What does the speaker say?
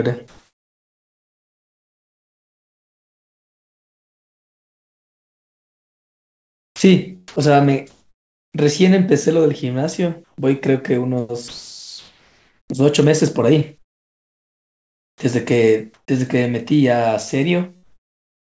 chévere. Sí, o sea, me recién empecé lo del gimnasio, voy creo que unos, unos ocho meses por ahí, desde que desde que me metí ya serio.